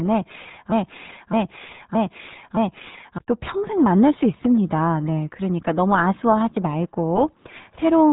또 평생 만날 수 있습니다. 네. 그러니까 너무 아수아하지 말고 새로운